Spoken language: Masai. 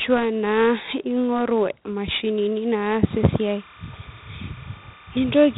aa naa ingoru imashinini naas esiai nintoki